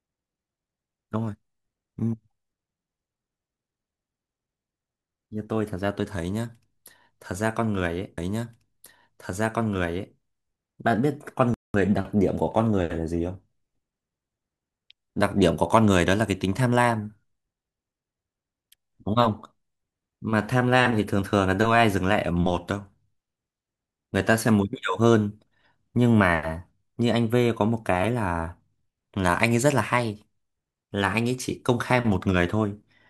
đúng rồi ừ. như tôi thật ra tôi thấy nhá thật ra con người ấy bạn biết con người đặc điểm của con người là gì không đặc điểm của con người đó là cái tính tham lam đúng không mà tham lam thì thường thường là đâu ai dừng lại ở một đâu người ta sẽ muốn nhiều hơn nhưng mà như anh V có một cái là là anh ấy rất là hay là anh ấy chỉ công khai một người thôi